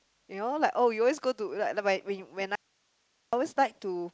you know like oh you always go to like the when when when always like to